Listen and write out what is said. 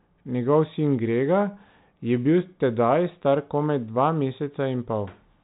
Njegov sin Grega je bil tedaj star komaj dva meseca in pol.